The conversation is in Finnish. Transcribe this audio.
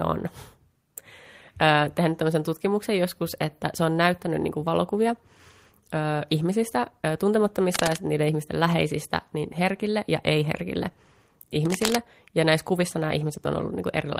tehnyt tämmöisen tutkimuksen joskus, että se on näyttänyt niin kuin valokuvia ö, ihmisistä, ö, tuntemattomista ja niiden ihmisten läheisistä, niin herkille ja ei-herkille ihmisille. Ja näissä kuvissa nämä ihmiset on ollut niin kuin erilaisissa